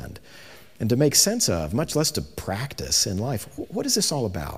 and to make sense of, much less to practice in life. What is this all about?